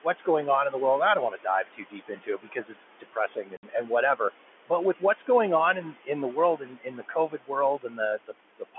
what's going on in the world. I don't want to dive too deep into it because it's depressing and, and whatever. But with what's going on in, in the world, in, in the COVID world and the, the, the